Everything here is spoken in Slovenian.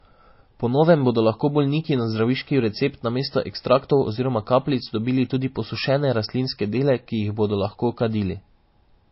Po novem bodo lahko bolniki na zdravniški recept namesto ekstraktov oziroma kapljic dobili tudi posušene rastlinske dele, ki jih bodo lahko kadili.